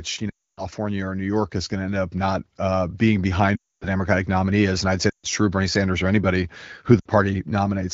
which you California or New York is going to end up not uh, being behind Democratic nominee is, and I'd say true Bernie Sanders or anybody who the party nominates.